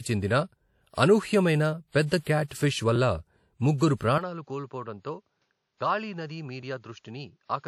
చెందిన అనూహ్యమైన పెద్ద క్యాట్ ఫిష్ వల్ల ముగ్గురు ప్రాణాలు కోల్పోవడంతో కాళీ నది మీడియా దృష్టిని